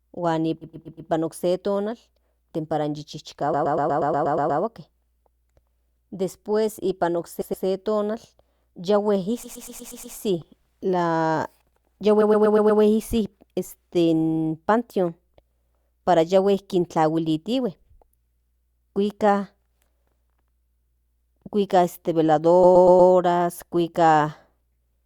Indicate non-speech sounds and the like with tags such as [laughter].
huan den para se tonal para in chichikahuajke después nipan okse tonal yahue izi [noise] in panteón para yahue kintlamattihue kuika veladoras kuika